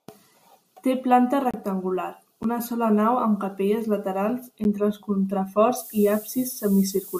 Té planta rectangular, una sola nau amb capelles laterals entre els contraforts i absis semicircular.